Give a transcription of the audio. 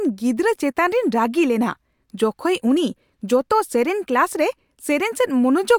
ᱜᱤᱫᱽᱨᱟᱹ ᱪᱮᱛᱟᱱ ᱨᱤᱧ ᱨᱟᱹᱜᱤ ᱞᱮᱱᱟ, ᱡᱚᱠᱷᱮᱡ ᱩᱱᱤ ᱡᱚᱛᱚ ᱥᱮᱨᱮᱧ ᱠᱞᱟᱥ ᱨᱮ ᱥᱮᱨᱮᱧ ᱥᱮᱫ ᱢᱚᱱᱚᱡᱳᱜ